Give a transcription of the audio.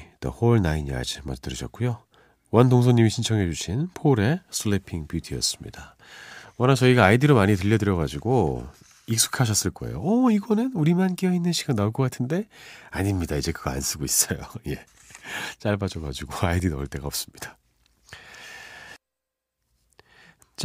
The Whole Nine Yards 먼저 들으셨고요. 원동서님이 신청해 주신 폴의 슬래핑 뷰티였습니다. 워낙 저희가 아이디로 많이 들려드려가지고 익숙하셨을 거예요. 어, 이거는 우리만 끼어있는 시간 나올 것 같은데 아닙니다. 이제 그거 안 쓰고 있어요. 예. 짧아져가지고 아이디 넣을 데가 없습니다.